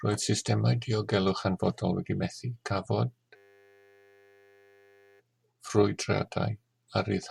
Roedd systemau diogelwch hanfodol wedi methu, cafwyd ffrwydradau a